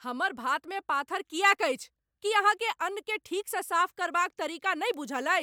हमर भातमे पाथर किएक अछि? की अहाँकेँ अन्न केँ ठीकसँ साफ करबाक तरीका नहि बूझल